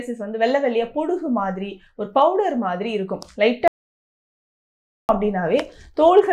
psoriasis வந்து வெள்ளை வெள்ளையாக பொடுகு மாதிரி ஒரு பவுடர் மாதிரி இருக்கும் லைட்டாக அப்படின்னாவே தோள்கள்